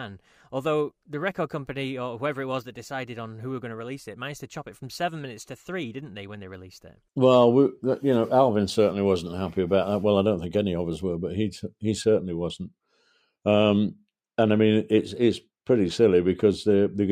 Man. Although the record company, or whoever it was that decided on who were going to release it, managed to chop it from seven minutes to three, didn't they, when they released it? Well, we, you know, Alvin certainly wasn't happy about that. Well, I don't think any of us were, but he, he certainly wasn't. Um, and I mean, it's, it's pretty silly because the, the